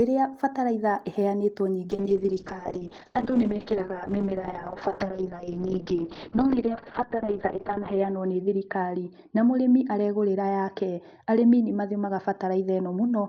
rĩrĩa bataraitha ĩheanĩtwo nyingĩ nĩ thirikari andũ nĩmekĩrega mĩmera yao bataraitha ĩnyingĩ no rĩrĩa bataraitha ĩtanaheanwo nĩ thirikari na mũrĩmi aregũrĩra yake, arĩmi nĩ mathimaga bataraitha ĩno mũno